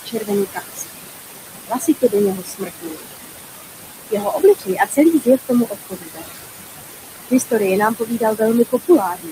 červený kapesník a hlasitě do něho smrknul. Jeho obličej a celý zjev tomu odpovídali. Historii nám povídal velmi populárně,